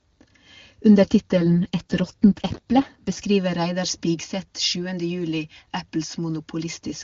Under tittelen «Et råttent eple» beskriver Reidar Spigseth 7. juli Apples monopolistiske